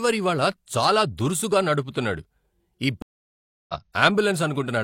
ఇవాళ చాలా దురుసుగా నడుపుతున్నాడు. ఈ యాంబులెన్స్ అనుకుంటున్నాడా?